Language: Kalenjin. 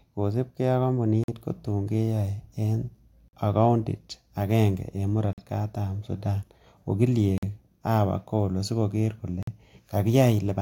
kosiibge ak komponit kotun keyoe en akoundit agenge en murot katam Sudan ak okiliek ab Appolo sikoker kole kakiyai